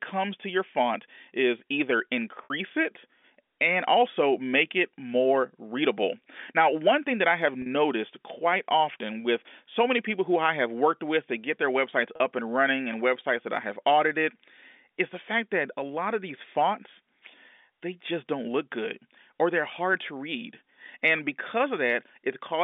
comes to your font is either increase it and also make it more readable. Now, one thing that I have noticed quite often with so many people who I have worked with to get their websites up and running and websites that I have audited is the fact that a lot of these fonts they just don't look good or they're hard to read. And because of that, it's causing